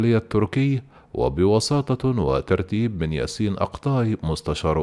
التركي وبوساطة وترتيب من ياسين أقطاي مستشار